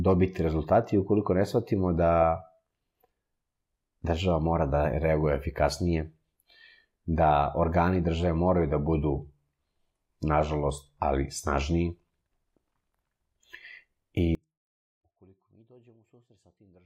dobiti rezultati ukoliko ne shvatimo da država mora da reaguje efikasnije, da organi države moraju da budu, nažalost, ali snažniji. I